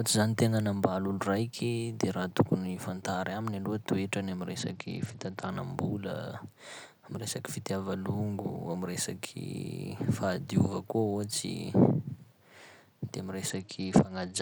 ohatsy zany tegna agnambaly olo raiky de raha tokony fantary aminy aloha toetrany amy resaky fitantagnambola, amy resaky fitiava longo, amy resaky fahadiova koa ohatsy de amy resaky fagnaja